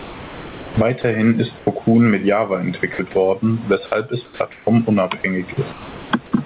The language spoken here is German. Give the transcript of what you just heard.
Weiterhin ist Cocoon mit Java entwickelt worden, weshalb es plattformunabhängig ist.